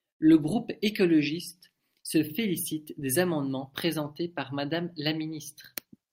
Le groupe écologiste se félicite des amendements présentés par Madame la ministre.